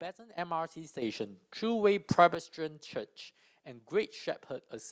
Mountbatten M R T Station True Way Presbyterian Church and Great Shepherd